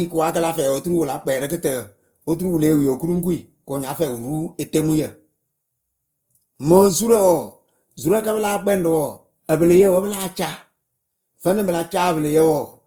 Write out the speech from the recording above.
kǝwaakǝ la fɛɛ oturu wɨ la kpɛ rɨ kɨtǝǝwǝ oturu wɨ lée wi okuruŋkui kɨ wɨ nyafɛ wɨ ru etemuyǝ Mɨŋ zurɨ wɔɔ, zurǝ kǝ pɨ láa kpɛŋɖɨ wɔɔ, ǝpɨlɨyǝ wǝ pɨ láa ca. vǝnɨŋ pɨla ca ǝpɨlɨyǝ wɔɔ,